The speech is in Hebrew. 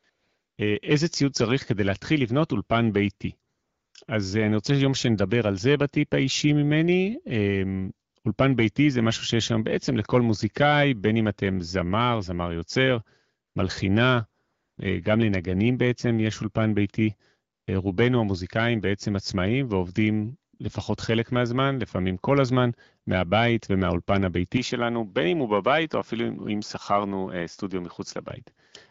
אה, איזה ציוד צריך כדי להתחיל לבנות אולפן ביתי? אז אה, אני רוצה היום שנדבר על זה בטיפ האישי ממני. אמ, אולפן ביתי זה משהו שיש שם בעצם לכל מוזיקאי, בין אם אתם זמר, זמר יוצר, מלחינה, אה, גם לנגנים בעצם יש אולפן ביתי. רובנו המוזיקאים בעצם עצמאים ועובדים לפחות חלק מהזמן, לפעמים כל הזמן, מהבית ומהאולפן הביתי שלנו, בין אם הוא בבית או אפילו אם שכרנו אה, סטודיו מחוץ לבית.